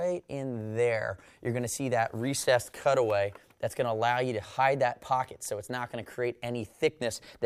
in there. You're gonna see that recessed cutaway that's gonna allow you to hide that pocket so it's not gonna create any thickness